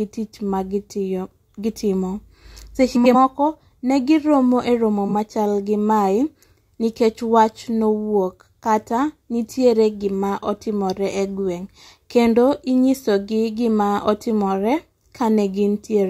tich ma gitiyo gitimo. Seche moko ne giromo e romo machal gi mae nikech wach nowuok kata nitiere gima otimore e gweng' kendo inyiso gi gima otimore kane gintiere